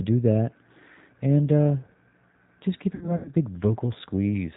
do that. And uh, just give everybody a big vocal squeeze.